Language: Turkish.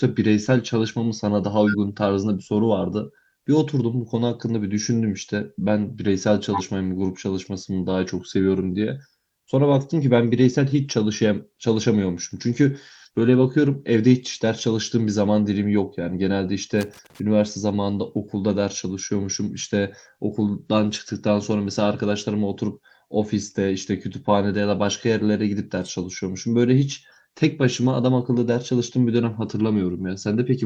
bireysel çalışma mı sana daha uygun tarzında bir soru vardı. Bir oturdum bu konu hakkında bir düşündüm işte. Ben bireysel çalışmayı mı grup çalışmasını mı daha çok seviyorum diye. Sonra baktım ki ben bireysel hiç çalışayım, çalışamıyormuşum. Çünkü böyle bakıyorum evde hiç ders çalıştığım bir zaman dilimi yok yani. Genelde işte üniversite zamanında okulda ders çalışıyormuşum. İşte okuldan çıktıktan sonra mesela arkadaşlarımla oturup ofiste, işte kütüphanede ya da başka yerlere gidip ders çalışıyormuşum. Böyle hiç tek başıma adam akıllı ders çalıştığım bir dönem hatırlamıyorum ya. Sende peki